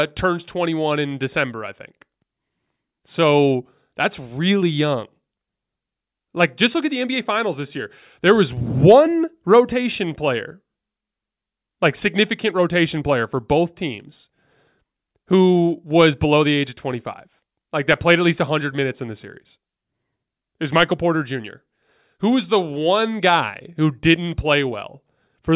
turns 21 in December, I think. So that's really young. Like just look at the NBA finals this year. There was one rotation player, like significant rotation player for both teams who was below the age of 25. Like that played at least 100 minutes in the series. It was Michael Porter Jr. Who was the one guy who didn't play well for